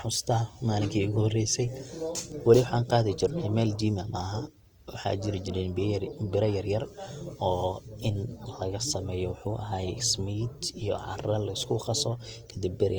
uxasuusta, malinki igu horeyse weli waxan qaadi jirne mel gym ah, waxaa jiri jireyn bira yar oo laga sameeyo muxuu aha ismid iyo caara lisku qaaso kadib bir